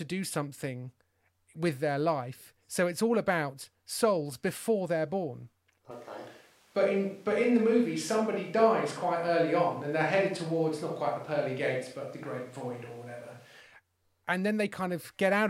do something with their life so it's all about souls before they're born okay but in but in the movie, somebody dies quite early on, and they're headed towards not quite the pearly gates, but the great void or whatever. And then they kind of get out